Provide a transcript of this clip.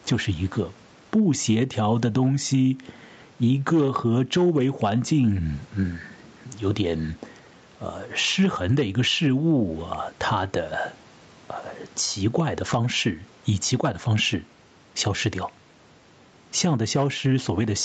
就是一个不协调的东西，一个和周围环境嗯有点呃失衡的一个事物啊，它的呃奇怪的方式，以奇怪的方式消失掉。像的消失，所谓的